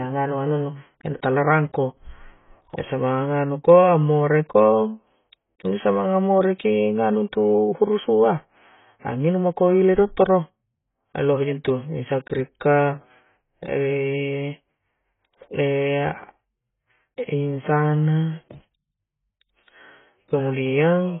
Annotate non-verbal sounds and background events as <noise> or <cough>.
nganu anunnu iyana tala rangko <hesitation> samang a nganu ko ammore ko injo samang ammore ki nganu intu hurusua anginung mako ile dottoro <hesitation> lohe ji intu mixagrip ka <hesitation> inzana kemudiang